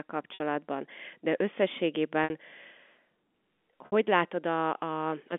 kapcsolatban, de összességében hogy látod a, a, az